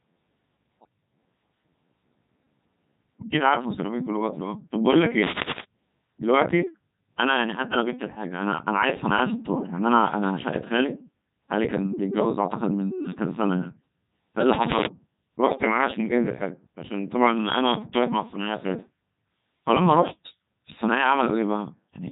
اكيد عارفه سيراميك كليوباترا اه طب بقول لك ايه دلوقتي انا يعني حتى لو جبت الحاجه انا انا عايز صنايعيه شطار يعني انا انا شقه خالي خالي كان بيتجوز اعتقد من كذا سنه يعني فايه اللي حصل رحت معاه عشان نجهز الحاجه عشان طبعا انا كنت واقف مع الصنايعيه ساعتها فلما رحت الصنايعيه عملوا ايه بقى يعني